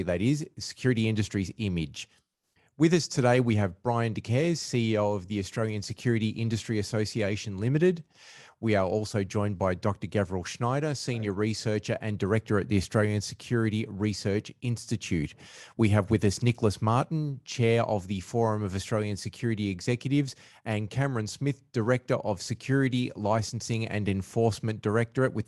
that is, security industry's image. With us today, we have Brian de Caires, CEO of the Australian Security Industry Association Limited. We are also joined by Dr. Gavril Schneider, Senior Researcher and Director at the Australian Security Research Institute. We have with us Nicholas Martin, Chair of the Forum of Australian Security Executives, and Cameron Smith, Director of Security, Licensing and Enforcement Directorate with